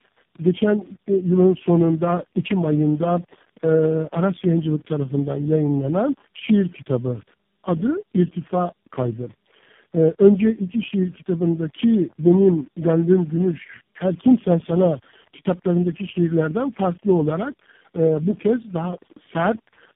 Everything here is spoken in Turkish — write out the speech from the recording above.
geçen e, yılın sonunda Ekim ayında e, Aras Yayıncılık tarafından yayınlanan şiir kitabı adı İrtifa Kaybı. Ee, önce iki şiir kitabındaki benim gönlüm gümüş her kimsen sana kitaplarındaki şiirlerden farklı olarak e, bu kez daha sert,